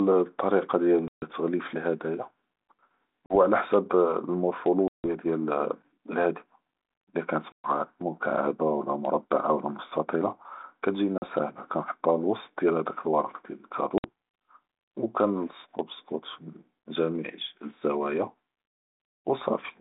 לטריקה דיאל תע’לפ אלחדיא היא עלא חסאב אלמוואפולוגיה דיאל אלחדיה, אלא כאנת מרא מקעבה ו לא מרבעה ו לא מסתטילה כתג’ינה סאהלה, כנהטוהא פ ווסט דיאל דאק אלווראק דיאל אלקאדו ו כנהלסקו ב אלסקוטש מן ג’מי’ע אלזוואיה, ו סאפי